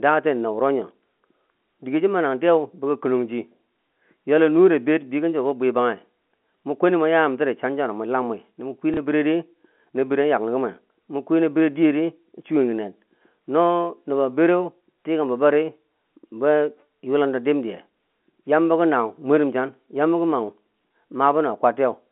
daten na wuro nyo, diye chi manan tiye, boki kenanchi, ywelu nure ber, biyeken chiko fo bwi banghe, mo kweni mo ya yamtiri, chan nawo mo lam wi, mo kwi nabiredi, na bire a yaken ki nen, mo kwina bire diye di chukenki nen, no nubo bire tikang bori, beu yulan do dimdiye, yambo ki naa mwerum chan, yambo ki nau mabo nawo kwatiyeu